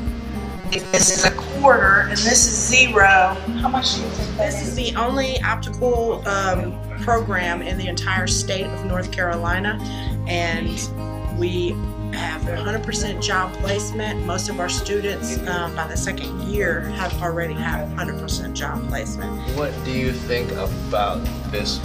if this is a quarter and this is zero, how much do you think This is the only optical um, program in the entire state of North Carolina, and we have 100% job placement. Most of our students um, by the second year have already had 100% job placement. What do you think about this